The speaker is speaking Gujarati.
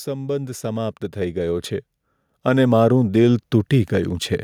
સંબંધ સમાપ્ત થઈ ગયો છે અને મારું દિલ તૂટી ગયું છે.